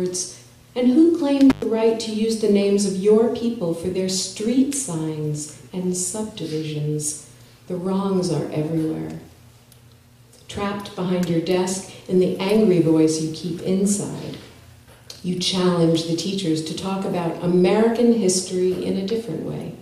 words? And who claimed right to use the names of your people for their street signs and subdivisions? The wrongs are everywhere. Trapped behind your desk in the angry voice you keep inside, you challenge the teachers to talk about American history in a different way.